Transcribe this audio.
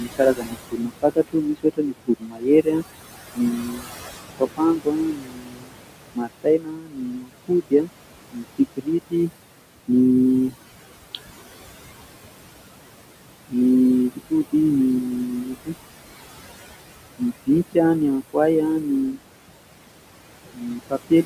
karazana vorona fantatro: misy ohatra ny voromahery an, ny papango an, ny maritaina an, ny fody, ny tsikirity, ny ny fody, ny, inona koa? ny vintsy an, ny ankoay an, ny papelika.